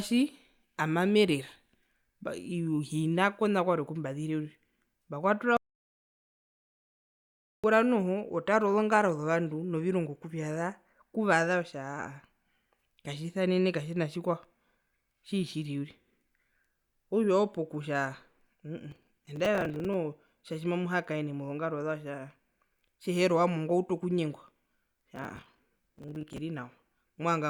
tji ami owami erera hina kona kwarwe kumbazire uriri mbakwaterwamo mokukura noho otara ozongaro zovandu novirongo kuvyaza kuvaza otja aa aa katjisanene katjina tjikwao tjiri tjiri uriri okutja oopokutja nandae ovandu noho tjimamuhakaene mozongaro zao otja tjeheri owa mongua outu okunyengwa aa aaa ingwi keri nawa movanga